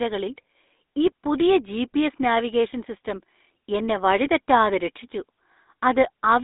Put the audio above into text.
മലനിരകളിൽ ഈ പുതിയ ജി.പി.എസ്. നാവിഗേഷൻ സിസ്റ്റം എന്നെ വഴി തെറ്റാതെ രക്ഷിച്ചു . അത്